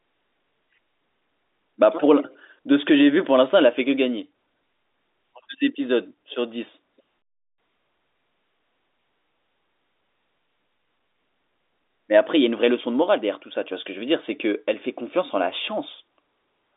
Bah Ouais. pour l- de ce que j'ai vu pour l'instant, elle a fait que gagner. Deux épisodes sur dix. Mais après, il y a une vraie leçon de morale derrière tout ça. Tu vois ce que je veux dire, c'est que elle fait confiance en la chance.